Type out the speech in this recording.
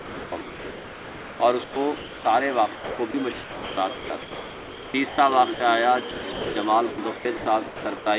کی اور اس کو سارے واقعے کو بھی مشکوک قرار دیا تھا تیسرا واقعہ آیا جسٹس جمال مندخیل صاحب کی سربراہی